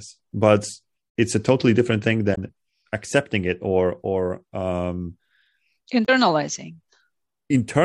but it's a totally different thing than accepting it or or um internalizing